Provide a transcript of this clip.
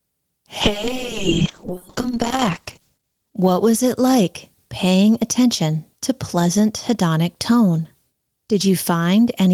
Hey, welcome back. What was it like paying attention to pleasant hedonic tone? Did you find any